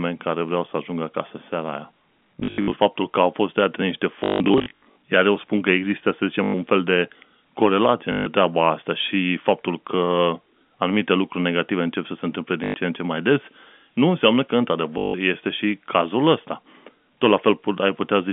care vreau să ajungă acasă seara aia. Desigur, faptul că au fost tăiate niște fonduri, iar eu spun că există, să zicem, un fel de corelație treaba asta și faptul că anumite lucruri negative încep să se întâmple din ce în ce mai des, nu înseamnă că, într-adevăr, este și cazul ăsta. Tot la fel ai putea zice